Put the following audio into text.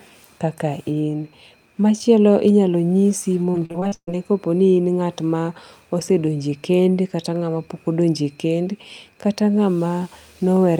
kaka in, machielo inyalo nyisi mondo iwachane ka oponi in nga'ma osedonje kend kata nga'ma pok ondonje kend kata ngama ne owere